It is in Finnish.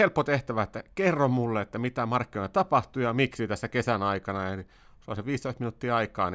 helppo tehtävä, että kerro mulle, että mitä markkinoilla tapahtuu ja miksi tässä kesän aikana. Eli niin sulla on se 15 minuuttia aikaa,